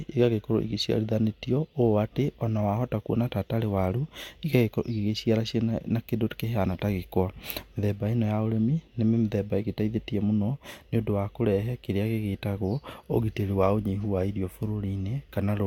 igagĩkorwo iciarithanĩtio ũ atĩ onawahota kũona ta tarĩ waru igagĩkorwo ĩgĩciara kĩndũ kĩhana ta gĩkwa, mĩthemba ĩno ya ũrĩmi nĩ mĩthemba ĩgĩteithĩtie mũno nĩũndu wa kũrehe kĩrĩa gĩtagwo ũgitĩri wa ũnyihu wa irio bũrũrinĩ kana